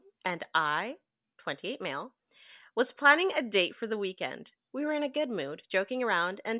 and I, 28 male, was planning a date for the weekend. We were in a good mood, joking around and